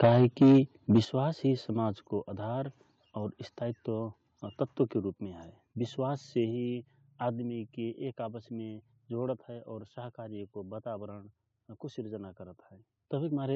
का हे की विश्वास ही समाज को उदार और स्थायित्व तत्व के रूप में हए। विश्वास से ही आदमी के एक आपस में जोड़ता हए और सहकार्य को बतावरण को सृजना करत हए । तभीक मारे